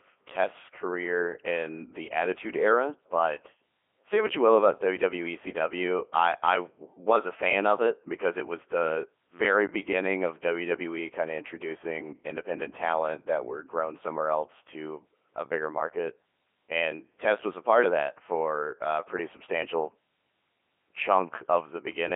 Test's career in the Attitude Era, but say what you will about WWE CW, I I was a fan of it because it was the very beginning of WWE kind of introducing independent talent that were grown somewhere else to a bigger market. And Test was a part of that for a pretty substantial chunk of the beginning